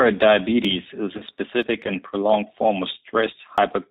diabetes is a specific and prolonged form of stress